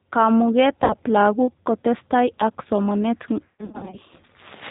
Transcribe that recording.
Kamugetab laguk kotestai ak somanet ngway